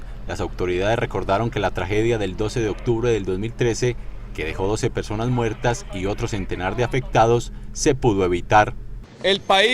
las autoridades recordaron que la tragedia del 12 de octubre del 2013 que dejó 12 personas muertas y otro centenar de afectados, se pudo evitar. El país